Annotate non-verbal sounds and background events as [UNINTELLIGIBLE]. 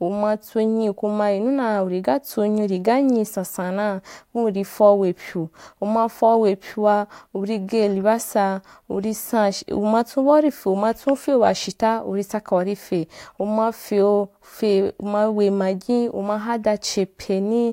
Uma tsonyiku ma yinu naa urigaa nyi sansan naa, via urī fa wepyu, umafa we pyu a uri ghe libasa, urī san [UNINTELLIGIBLE] uma tsunba urì re umatsun ufeu bashita urí tsaka urìfe, uma feu fe urì we magin, uma hada chepeni,